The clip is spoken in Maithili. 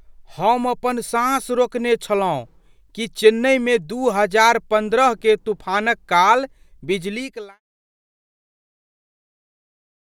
हम अपन साँस रोकने छलहुँ कि चेन्नइमे दू हजार पन्द्रह के तूफानक काल बिजलीक लाइन नहि टूटि जाय।